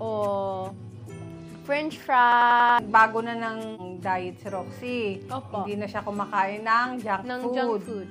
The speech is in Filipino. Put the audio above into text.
o french fry. Nagbago na ng diet si Roxy. Opo. Hindi na siya kumakain ng junk ng food. junk food.